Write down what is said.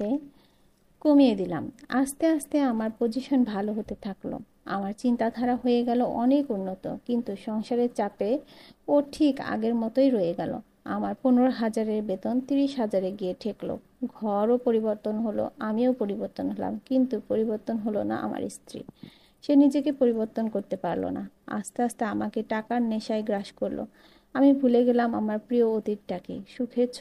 কমিয়ে দিলাম আস্তে আস্তে আমার পজিশন ভালো হতে থাকলো আমার চিন্তাধারা হয়ে গেল অনেক উন্নত কিন্তু সংসারের চাপে ও ঠিক আগের মতোই রয়ে গেল আমার পনেরো হাজারের বেতন তিরিশ হাজারে গিয়ে ঠেকলো ঘরও পরিবর্তন হলো আমিও পরিবর্তন হলাম কিন্তু পরিবর্তন হলো না আমার স্ত্রী সে নিজেকে পরিবর্তন করতে পারলো না আস্তে আস্তে আমাকে টাকার নেশায় গ্রাস করলো আমি ভুলে গেলাম আমার প্রিয় অতীতটাকে সুখের